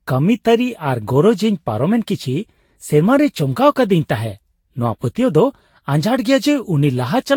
ᱠᱟᱹᱢᱤ ᱛᱟᱹᱨᱤ ᱟᱨ ᱜᱚᱨᱚᱡ ᱤᱧ ᱯᱟᱨᱚᱢᱮᱱ ᱠᱤᱪᱷᱤ ᱥᱮᱨᱢᱟ ᱨᱮᱭ ᱪᱚᱢᱠᱟᱣ ᱟᱠᱟᱫᱤᱧ ᱛᱟᱦᱮᱸᱜ; ᱱᱚᱶᱟ ᱯᱟᱹᱛᱭᱟᱹᱣ ᱫᱚ ᱟᱡᱷᱟᱴᱟ ᱜᱮᱭᱟ ᱡᱮ ᱩᱱᱤ ᱞᱟᱦᱟ